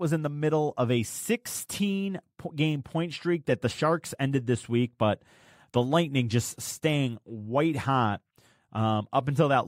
was in the middle of a 16 game point streak that the Sharks ended this week, but the Lightning just staying white hot um, up until that